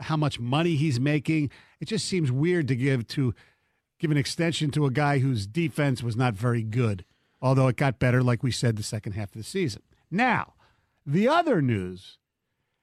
how much money he's making. It just seems weird to give to give an extension to a guy whose defense was not very good, although it got better, like we said, the second half of the season. Now, the other news